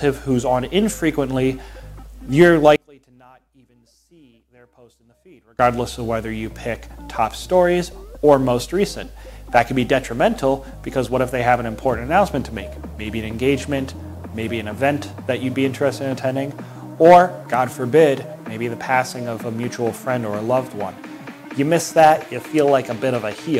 who's on infrequently, you're likely to not even see their post in the feed, regardless of whether you pick top stories or most recent. That can be detrimental because what if they have an important announcement to make? Maybe an engagement, maybe an event that you'd be interested in attending, or, God forbid, maybe the passing of a mutual friend or a loved one. You miss that, you feel like a bit of a heel,